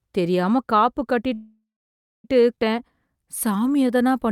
தெரியாம காப்பு கட்டிட்டு சாப்பிட்டேன். சாமி எதனா